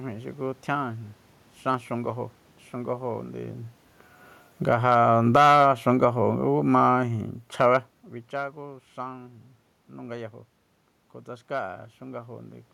najmíi xuku ja tjian xan xungajóo xungajóonde nga ja ndá xungajo ku ma chjabe bichá ku xan nungayajo kutsa xka'e xungajo